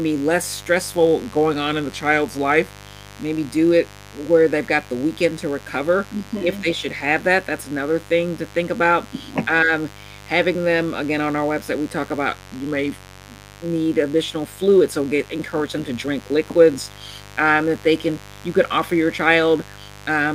maybe less stressful going on in the child's life, maybe do it where they've got the weekend to recover mm-hmm. if they should have that that's another thing to think about um, having them again on our website we talk about you may need additional fluids, so get encourage them to drink liquids. Um, that they can, you can offer your child um,